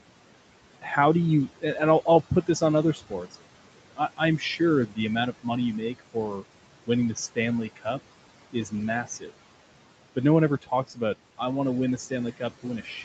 how do you, and I'll, I'll put this on other sports. I, I'm sure the amount of money you make for winning the Stanley Cup is massive, but no one ever talks about, I want to win the Stanley Cup to win a shit ton